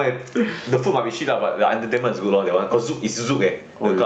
it's Zouk